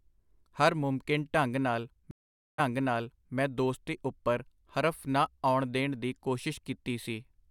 ਹਰ ਮੁਮਕਿਨ ਢੰਗ ਨਾਲ ਮੈਂ ਦੋਸਤੀ ਉਪਰ ਹਰਫ ਨਾ ਆਉਣ ਦੇਣ ਦੀ ਕੋਸ਼ਿਸ਼ ਕੀਤੀ ਸੀ.